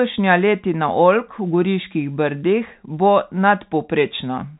Letošnja letina oljk v Goriških brdih bo nadpovprečna.